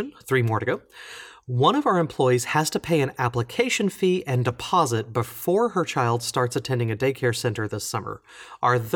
three more to go. One of our employees has to pay an application fee and deposit before her child starts attending a daycare center this summer. Are